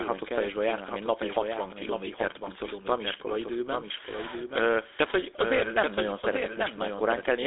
éven keresztül, mert hat osztályosban jártam, én napi 60 kilométert buszoztam iskolaidőben. Oh. Tehát, hogy azért nem nagyon szeretek